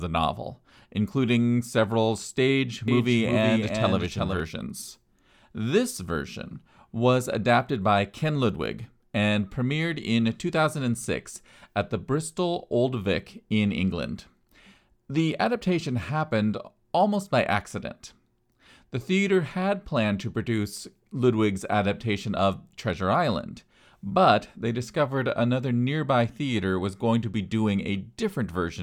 the novel, including several stage, movie, and television versions. This version was adapted by Ken Ludwig and premiered in 2006 at the Bristol Old Vic in England. The adaptation happened almost by accident. The theater had planned to produce Ludwig's adaptation of Treasure Island, but they discovered another nearby theater was going to be doing a different version